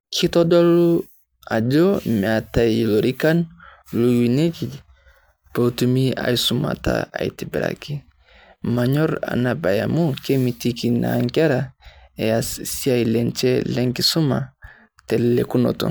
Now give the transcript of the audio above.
Keitodolu ajo meetae ilorikan lootonieki pee etumi aisumata aitibiraki. Mmanyorr Ena bae amu kemitiki naa nkera eas esiai lenche lenkisuma te lelekunoto.